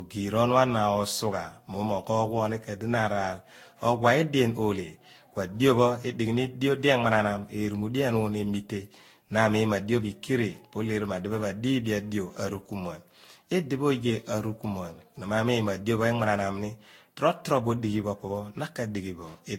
rogira onua na roo sugha mo oghoogh pho ni kuidi na araal kua dio pho adighi ni dio di ekpanam adio di erumudio enuum emite na a miin mo adio pho ikire pho adiphe pho adiibi adio arukumuan. idipho oye arukumuan na m miin mo adio pho ekpananam ni tro tro bo dighi adio pho opo̱ pho̱ na ka di̱ghi̱ bo